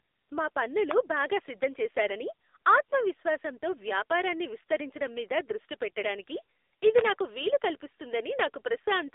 మా పన్నులు బాగా సిద్ధం చేసారని, ఆత్మవిశ్వాసంతో వ్యాపారాన్ని విస్తరించడం మీద దృష్టి పెట్టడానికి ఇది నాకు వీలు కల్పిస్తుందని నాకు ప్రశాంతంగా